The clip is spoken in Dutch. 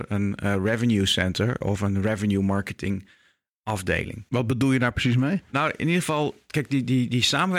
een eh, revenue center of een revenue marketing afdeling. Wat bedoel je daar precies mee? Nou, in ieder geval, kijk, die, die, die